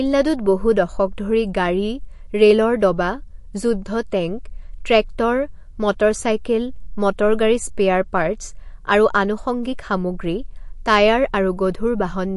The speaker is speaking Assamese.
তামিলনাডুত বহু দশক ধৰি গাড়ী, ৰে'লৰ ডবা, যুদ্ধ টেংক, ট্ৰেক্টৰ, মটৰচাইকেল, মটৰগাড়ী স্পেয়াৰ পাৰ্টচ আৰু আনুষঙ্গিক সামগ্ৰী, টায়াৰ আৰু গধুৰ বাহন